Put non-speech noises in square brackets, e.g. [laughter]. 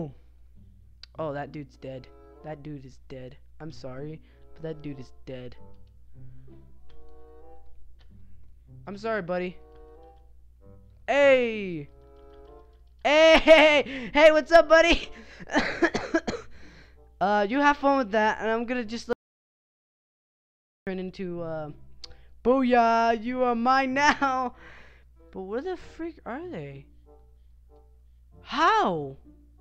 Oh, that dude's dead. That dude is dead. I'm sorry, but that dude is dead. I'm sorry, buddy. Hey! Hey! Hey, what's up, buddy? [laughs] Uh, you have fun with that, and I'm gonna just turn into uh, booyah, you are mine now. [laughs] But where the freak are they? How?